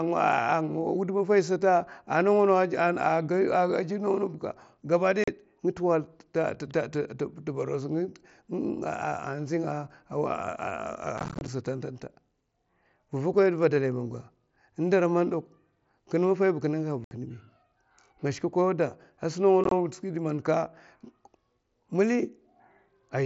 nga wuda maffa a nawa nawa ba ka gudam nga tɗ wahala, tɗ borno sata a ndzi nga a hakida sata wadalay mammga n'dara man kinè nguha a giè kinè ɓi, ngau nawa nawa bèka, nga shuka koya auda, mali